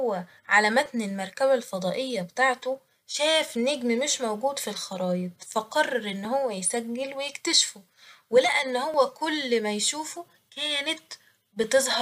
على متن المركبة الفضائية بتاعته شاف نجم مش موجود ف الخرايط ف قرر إن هو يسجل ويكتشفه ولقى إن هو كل ما يشوفه كانت بتظهر